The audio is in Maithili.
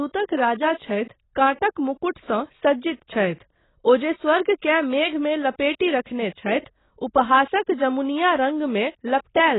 देवदूतक राजा छथि काँटक मुकुटसँ सज्जित छथि। ओ जे स्वर्गकेँ मेघमे लपेटि रखने छथि, उपहासक जमुनिया रङ्गमे लपटेल